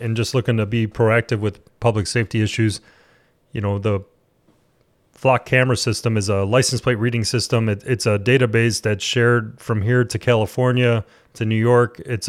and just looking to be proactive with public safety issues. You know the flock camera system is a license plate reading system. It, it's a database that's shared from here to California to New York. It's